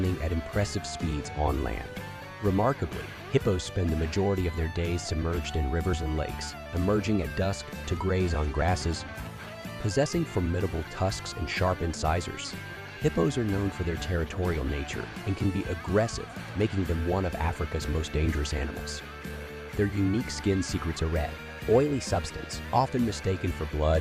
running at impressive speeds on land. Remarkably, hippos spend the majority of their days submerged in rivers and lakes, emerging at dusk to graze on grasses, possessing formidable tusks and sharp incisors. Hippos are known for their territorial nature and can be aggressive, making them one of Africa's most dangerous animals. Their unique skin secrets a red, oily substance, often mistaken for blood,